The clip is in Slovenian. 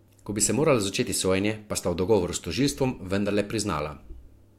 Ko bi se moralo začeti sojenje, pa sta v dogovoru s tožilstvom vendarle priznala.